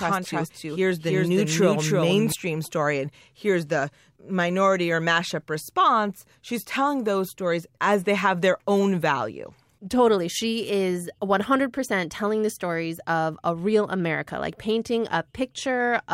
contrast to here's the neutral mainstream story and here's the minority or mashup response. She's telling those stories as they have their own value. Totally. She is 100% telling the stories of a real America, like painting a picture